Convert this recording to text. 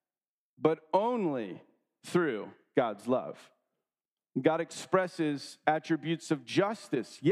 but only through God's love. God expresses attributes of justice,